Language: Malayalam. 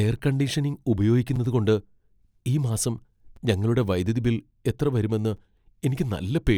എയർ കണ്ടീഷനിംഗ് ഉപയോഗിക്കുന്നതുകൊണ്ട് ഈ മാസം ഞങ്ങളുടെ വൈദ്യുതി ബിൽ എത്ര വരുമെന്ന് എനിക്ക് നല്ല